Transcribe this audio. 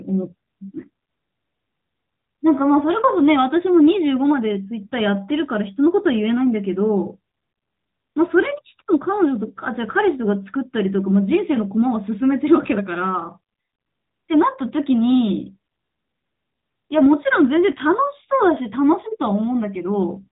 思ってますね。なんかまあそれこそね、私も25までツイッターやってるから人のことは言えないんだけど、まあそれにしても彼女とか、あ、じゃあ彼氏とか作ったりとか、まあ、人生の駒は進めてるわけだから、ってなった時に、いやもちろん全然楽しそうだし楽しいとは思うんだけど、